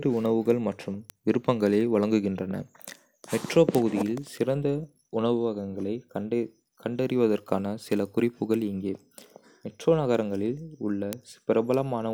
உணவுகள் மற்றும் விருப்பங்களை வழங்குகின்றன. மெட்ரோ பகுதியில் சிறந்த உணவகங்களைக் கண்டறிவதற்கான சில குறிப்புகள் இங்கே: மெட்ரோ நகரங்களில் உள்ள பிரபலமான